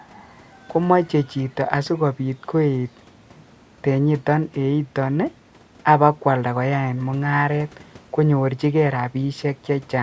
komoche chito asikobit koet tenyiton anan eiton abakwalda koyaen mung'aret konyorchike rabishek chechang.